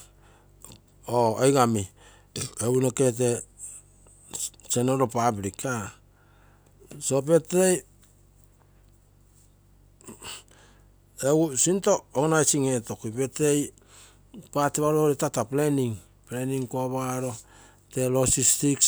general public birthday intoko planning etagui tee logistic